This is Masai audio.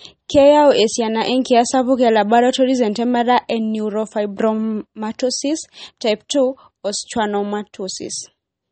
keyau esiana enkias sapuk elaboratories entemata e neurofibromatosis type 2 o schwannomatosis.